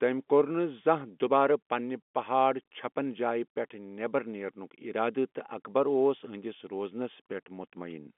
تٔمۍ کوٚر نہٕ زانٛہہ دُبارٕ پننہِ پہاڑ چھپن جایہٕ پٮ۪ٹھ نٮ۪بر نیرنُک ارادٕ تہٕ اکبر اوس أہہنٛدِس روزنس پٮ۪ٹھ مُطمعیٖن۔